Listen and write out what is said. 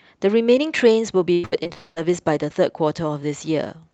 the remaining trains will be put into service by the third quarter of this year